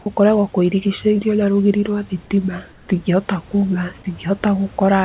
gũkoragwo kwĩrigicĩire na rũgiri rwa thitima citingĩhita kuuma, citingĩhota gũkora